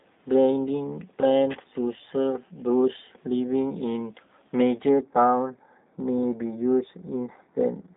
bridging plans to serve those living in major towns may be used instead